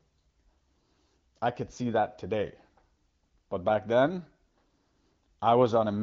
I could see that today. But back then, I was on a